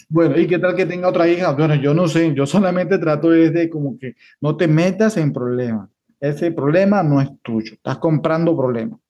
Bueno, ¿y qué tal que tenga otra hija? Bueno, yo no sé, yo solamente trato es de como que no te metas en problemas. Ese problema no es tuyo, estás comprando problemas,